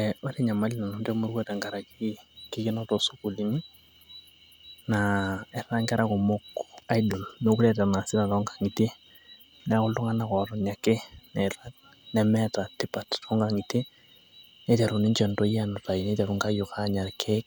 ore enymali nanoto emurua tenkaraaki enkikenoto oosukuulini, etaa nkera emurua idle meekure eeta enaasita too nkang'itie. neeku iltung'anak ootoni ake, nemeeta tipat too nkang'itie. niteru ntoyie aanutaai. nenya nkayiok irkeek.